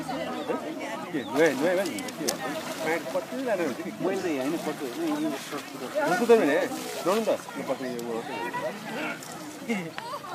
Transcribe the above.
मैले त होइन